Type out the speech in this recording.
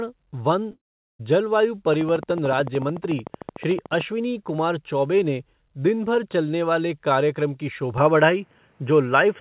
one जलवायु परिवर्तन राज्य मंत्री, श्री अश्विनी कुमार चौबे ने दिन भर चलने वाले कार्यक्रम की शोभा बढ़ाई, जो लाइफ़थॉन